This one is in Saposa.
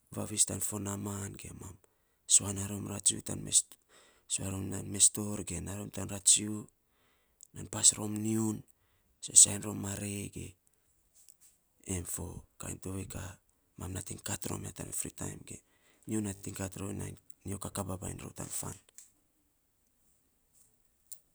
vavis tan fo naam ge mam sua naa rom ratsuu tan mes sua ron tan mes torr ge na rom tan ratsiu, nan pas rom nyiun sainy rom marei ge em fo kaa mam nating kat rom ya tan fo fri taim ge nyo nating kat rou ya tan fo fri taim ge nyo nating kat rou ya tan fo fri taim ge nyo nating kat rou ya taim nyo kakaa babainy rom tan fan.